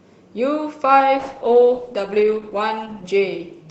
U five O W one J